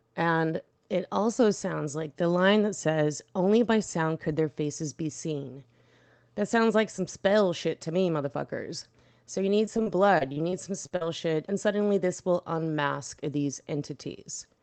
And it also sounds like the line that says, Only by sound could their faces be seen. That sounds like some spell shit to me, motherfuckers. So you need some blood, you need some spell shit, and suddenly this will unmask these entities.